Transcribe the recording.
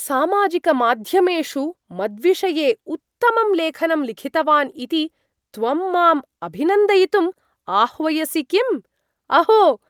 सामाजिकमाध्यमेषु मद्विषये उत्तमं लेखनं लिखितवान् इति त्वं माम् अभिनन्दयितुं आह्वयसि किम्? अहो,